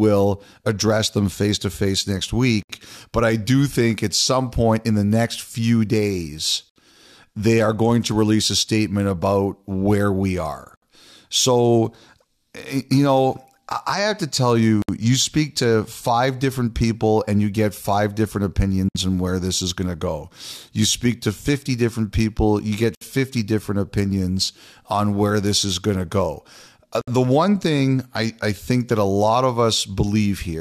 will address them face to face next week. But I do think at some point in the next few days, they are going to release a statement about where we are. So, eh, you know, I have to tell you, you speak to five different people and you get five different opinions on where this is going to go. You speak to 50 different people, you get 50 different opinions on where this is going to go. Uh, the one thing I, I think that a lot of us believe